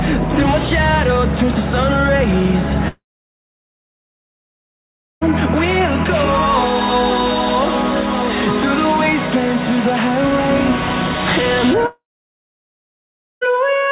The sun rays